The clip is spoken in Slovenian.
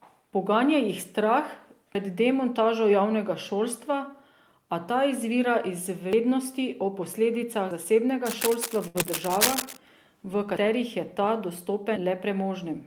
Poganja jih strah pred demontažo javnega šolstva, a ta izvira iz vednosti o posledicah zasebnega šolstva v državah, v katerih je ta dostopen le premožnim.